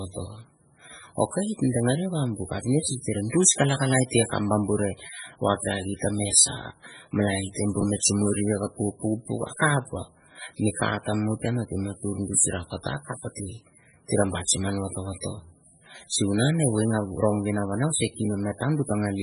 Kah lah eh ih kam buh burr in wah wah wah kah gite mehss mi laiteh bur chi mu riah aka puh puh akaph mi kah ate muh teian akapateh. Teh rem baysihm nau vot vot simu man eh woi gei row, vinah vinah seh kih meh tam ghi tam gah